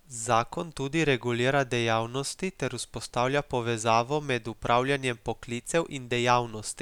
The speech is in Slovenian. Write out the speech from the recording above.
Zakon tudi regulira dejavnosti ter vzpostavlja povezavo med upravljanjem poklicev in dejavnosti.